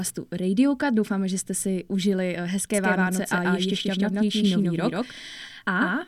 Radioka. Doufáme, že jste si užili eh, hezké Vánoce a ještě šťavnatější nový rok. A uh,